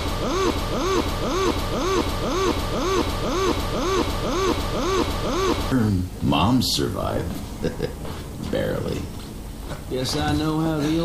mom survived. Barely. Yes, I know how the